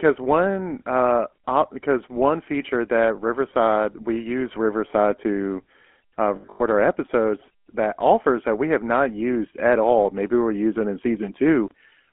Because one uh op- because one feature that Riverside we use Riverside to uh, record our episodes that offers that we have not used at all. Maybe we're using in season two.